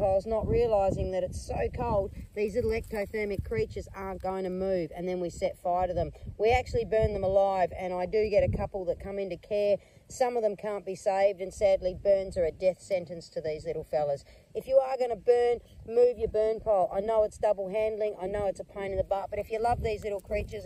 piles, not realising that it's so cold, these little ectothermic creatures aren't going to move, and then we set fire to them. We actually burn them alive, and I do get a couple that come into care. Some of them can't be saved, and sadly, burns are a death sentence to these little fellas. If you are going to burn, move your burn pile. I know it's double handling, I know it's a pain in the butt, but if you love these little creatures